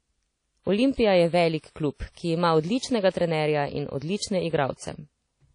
Olimpija je velik klub, ki ima odličnega trenerja in odlične igralce.